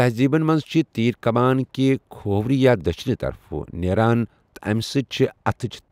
تہزیٖبَن منٛز چھِ تیر کمان کہِ کھوورِ یا دٔچِھنہِ طرفہٕ نیران تہٕ امہِ سۭتۍ چھِ اتھٕچ